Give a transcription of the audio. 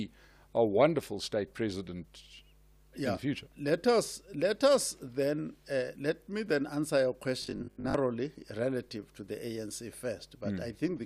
a wonderful state president yeah. in the future. Let us let us then uh, let me then answer your question narrowly relative to the ANC first, but mm. I think the